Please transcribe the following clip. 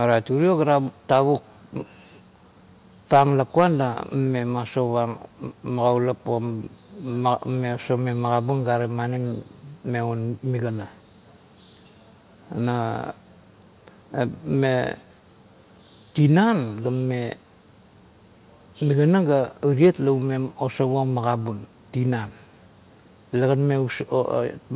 Orait urio la tavuk-tavuk pang lakuan la mame masauvang magaulop "oh" "huh" "ma" mame osaumeng magabun aremani, me un migana. "na" "me" tinan ga mame, migana ga iriot la ume osauong magabun tinan, talekan mame, usau "o" "e"